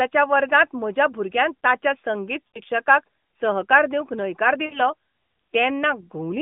वर्गांत म्हज्या भुरग्यान ताच्या संगीत शिक्षकाक सहकार दिवंक न्हयकार दिलो तेन्ना घुंवली